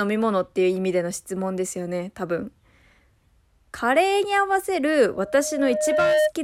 飲み物っていう意味での質問ですよね、多分。カレーに合わせる私の一番好き